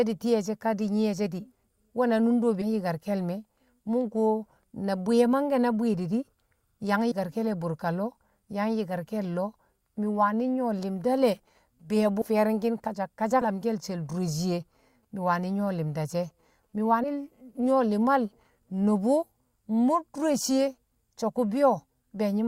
di̱ ti̱ye̱ she̱ ka di̱ nyi̱ye̱ she̱ di̱ we̱ na nundo be̱e̱ yi̱karke̱l me̱, mṵ nko na buye̱ mangke̱ na bwi̱i̱di̱ di̱ yang yi̱karke̱ le̱ bṵrka loo yang yi̱karke̱ le̱ loo, mi̱ wani̱ nyo̱ limda le̱ be̱e̱bi̱ fi̱ye̱ri̱ng ki̱n kasak kasak lamke̱ le̱ she̱l dure shiye mi̱ wani̱ nyo̱ li̱mda she̱, mi̱ wani̱ nyo̱ li̱mal nṵbṵ mṵr dure shiye so̱ kṵ bi̱yo̱ be̱ nyi̱